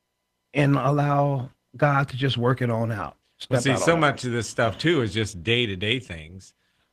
and allow God to just work it on out. Well, see, out so much of this stuff too is just day to day things.